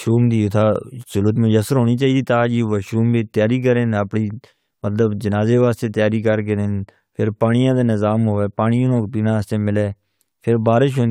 واشوم دی اتھا سلوط میسر ہونی چاہیے۔ تاں جی واشوم بھی تیاری کریں اپنی مطلب جنازے واسطے تیاری کر کے پھر پانیان دے نظام ہووے پانی انہاں کو پینا سے ملے۔ پھر بارش